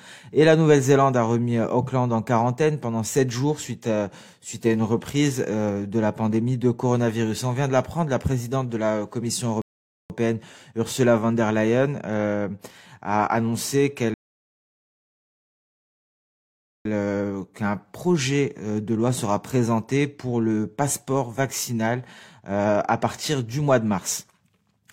Et la Nouvelle-Zélande a remis euh, Auckland en quarantaine pendant sept jours suite à, euh, suite à une reprise de la pandémie de coronavirus. On vient de l'apprendre, la présidente de la Commission européenne, Ursula von der Leyen, a annoncé qu'un projet de loi sera présenté pour le passeport vaccinal à partir du mois de mars